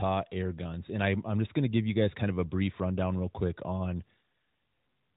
Air Guns. And I, am just going to give you guys kind of a brief rundown, real quick, on